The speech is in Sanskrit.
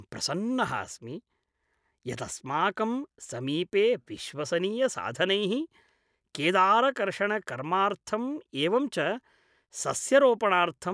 प्रसन्नः अस्मि यत् अस्माकं समीपे विश्वसनीयसाधनैः केदारकर्षणकर्मार्थम् एवं च सस्यरोपणार्थं